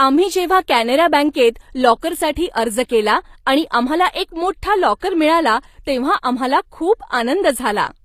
आम्ही जेव्हा कॅनरा बँकेत लॉकरसाठी अर्ज केला आणि आम्हाला एक मोठा लॉकर मिळाला तेव्हा आम्हाला खूप आनंद झाला.